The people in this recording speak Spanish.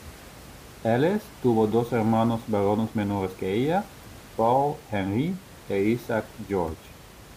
Alice tuvo dos hermanos varones menores que ella, Paul Henri e Isaac Georges.